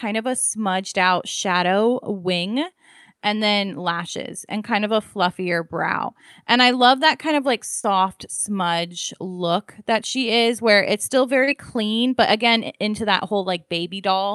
kind of a smudged out shadow wing and then lashes and kind of a fluffier brow. And I love that kind of like soft smudge look that she is, where it's still very clean, but again, into that whole like baby doll